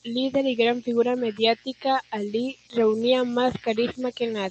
líder y gran figura mediática, Ali reunía más carisma que nadie.